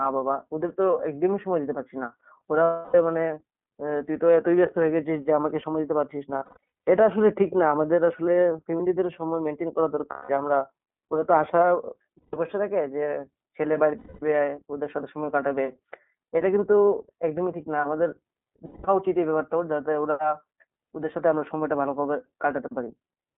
বাবা ওদের তো একদমই সময় দিতে পারছি না ওরা মানে আহ, তুই তো এতই ব্যস্ত হয়ে গেছিস যে আমাকে সময় দিতে পারছিস না এটা আসলে ঠিক না আমাদের আসলে ফ্যামিলিদের সময় মেনটেন করা দরকার যে আমরা ওরা তো আশা বসে থাকে যে ছেলে বাড়িতে আসবে ওদের সাথে সময় কাটাবে এটা কিন্তু একদমই ঠিক না আমাদের উচিত এই ব্যাপারটা যাতে ওরা ওদের সাথে আমরা সময়টা ভালোভাবে কাটাতে পারি